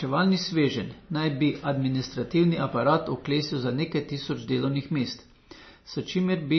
Varčevalni sveženj naj bi administrativni aparat oklestil za nekaj tisoč delovnih mest, s čimer bi